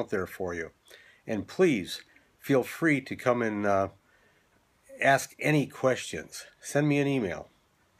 there for you. And please feel free to come and uh, ask any questions. Send me an email.